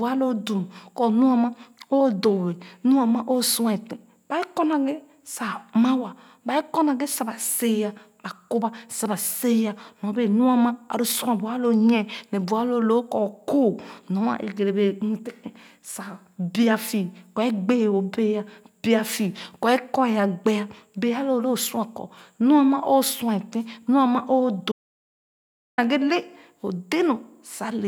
a lo dum kɔ nu a ma o doo nu a ma o sua tèn ba ee kɔ naghe sa a m ma wa ba ee kɔ naghe sa ba sean‘ ba korba sa ba sean nyɔ bee nu a ma a lo sua bu a lo nyie ne bu alo loo kɔ o kooh nu a ɛgɛrɛ bee ɛgh’-tèn kèn sa bua fii kɔ ee gbea o bee bua fii kɔ ee kɔ a gbea bee a lo loo o sua kɔ nu a ma o sua tèn nu ama o doo naghe le o dɛɛ nu sa le